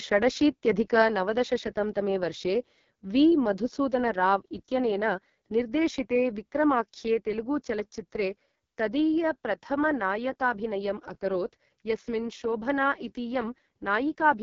षडशीत्यधिक नवदशशतं तमे वर्षे वी.मधुसूदनराव् इत्यनेन निर्देशिते विक्रमाख्ये तेलुगुचलच्चित्रे तदीयप्रथमनायकाभिनयम् अकरोत् यस्मिन् शोभना इतीयं नायिकाभिनयम्